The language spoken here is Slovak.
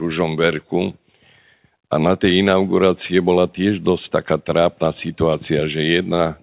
Ružomberku. A na tej inaugurácie bola tiež dosť taká trápna situácia, že jedna